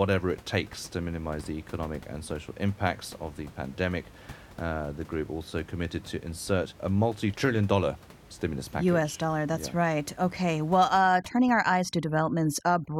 whatever it takes to minimize the economic and social impacts of the pandemic. Uh, the group also committed to insert a multi trillion dollar stimulus package. US dollar, that's yeah. right. Okay, well, uh, turning our eyes to developments